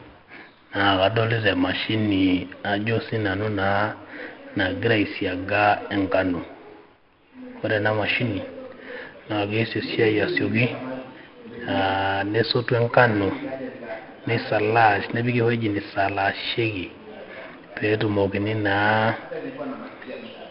naa kadolita emashini ajo sinanu naa nagira aisiaga enkano ore ena mashini naa kees esiai asioki uh nesotu enkano nisalaash nepiki ewueji nisalashieki petumokini naa